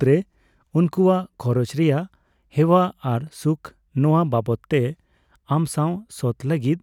ᱢᱩᱫᱨᱮ ᱩᱱᱠᱩᱣᱟᱜ ᱠᱷᱚᱨᱚᱪ ᱨᱮᱭᱟᱜ ᱦᱮᱣᱟ ᱟᱨ ᱥᱩᱠᱷ, ᱱᱚᱣᱟ ᱵᱟᱵᱚᱛᱼᱛᱮ ᱟᱢᱥᱟᱣ ᱥᱚᱛ ᱞᱟᱹᱜᱤᱫ